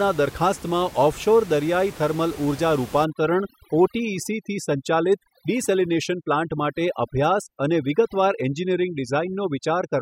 દરખાસ્તમાં offshore દરિયાઈ thermal ઊર્જા રૂપાંતરણ ઓટીઈસીથી સંચાલિત ડેસેલિનેશન પ્લાન્ટ માટે અભ્યાસ અને વિગતવાર એન્જિનીયરિંગ ડિઝાઇનનો વિચાર